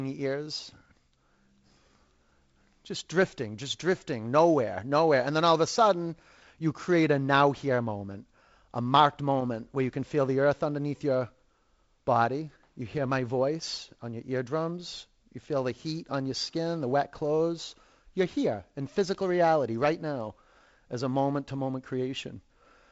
your ears? Just drifting, just drifting, nowhere, nowhere. And then all of a sudden, you create a now here moment, a marked moment where you can feel the earth underneath your body. You hear my voice on your eardrums. You feel the heat on your skin, the wet clothes. You're here in physical reality right now as a moment to moment creation.